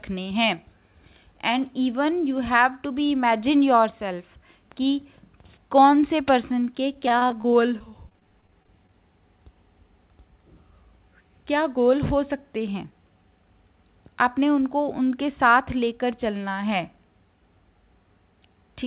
रखने हैं and even you have to be imagine yourself कि कौन से पर्सन के क्या गोल हो क्या गोल हो सकते हैं आपने उनको उनके साथ लेकर चलना है ठीक